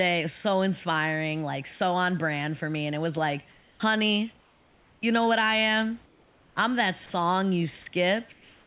day, so inspiring, like so on brand for me. And it was like, honey, you know what I am? I'm that song you skipped